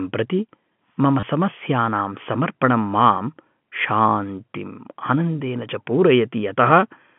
प्रति मम समस्यानां समर्पणम् मां शान्तिम् आनन्देन च पूरयति यतः